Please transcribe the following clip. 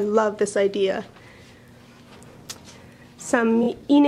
love this idea. Some nail